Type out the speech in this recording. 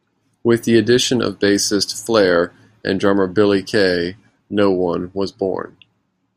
With the addition of bassist Flare and drummer Billy K, No One was born.